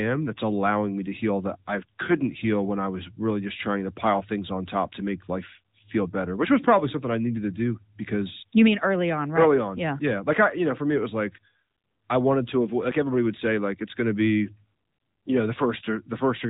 am that's allowing me to heal that I couldn't heal when I was really just trying to pile things on top to make life feel better, which was probably something I needed to do because you mean early on, right? Early on, yeah, yeah. Like I, you know, for me it was like I wanted to avoid. Like everybody would say, like it's going to be, you know, the first are the first are